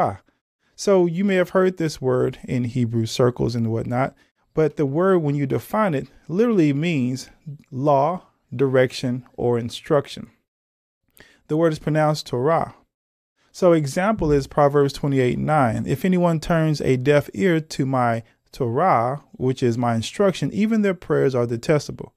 So you may have heard this word in Hebrew circles and whatnot, but the word, when you define it, literally means law, direction, or instruction. The word is pronounced Torah. So, example is Proverbs 28 9. If anyone turns a deaf ear to my Torah, which is my instruction, even their prayers are detestable.